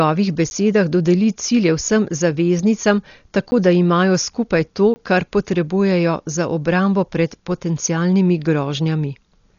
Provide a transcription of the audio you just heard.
njegovih besedah dodeli cilje vsem zaveznicam, tako da imajo skupaj to, kar potrebujejo za obrambo pred potencialnimi grožnjami.